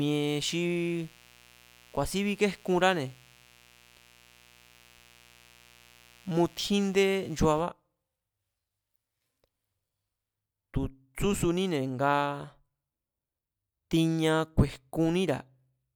mi̱e̱ xi ku̱a̱sín bíkéjkunráne̱ mutjíndé nchuabá, tu̱ tsúsuníne̱ nga tiña ku̱e̱jkunníra̱